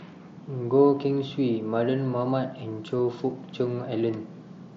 Goh Keng Swee Mardan Mamat and Choe Fook Cheong Alan